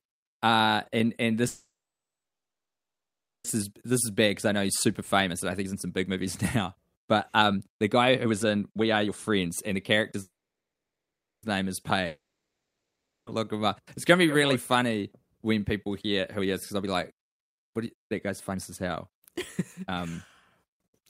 uh, and and this is this is bad because I know he's super famous and I think he's in some big movies now. But um, the guy who was in We Are Your Friends and the character's name is Paige, look him up. It's gonna be really funny when people hear who he is because I'll be like, "What? You, that guy's famous as hell." Um,